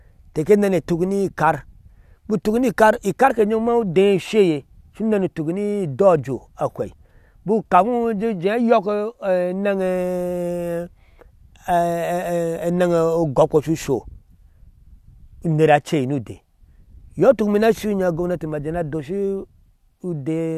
inte kenene etuk ni ikar, bik utuk ni kar, ikarke nyom maa udee usheye shu nɛnɛ utuk ni idoo ajɔɔ ahwei, bik u kafi ido uje ujee ayokii enɛŋŋo o ugɔkpe shu sho unera acei ni odee. iyɔɔ ituk imee ni ashui nyime agomnati ma jee naa adosho idee